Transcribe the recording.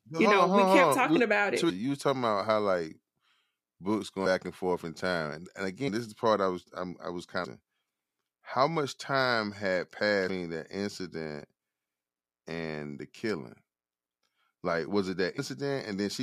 you know, we kept talking about it. Teresa, you were talking about how like books going back and forth in time, and, and again, this is the part I was I'm, i was kind missing. How much time had passed between that incident and the killing? Like, was it that incident, and then she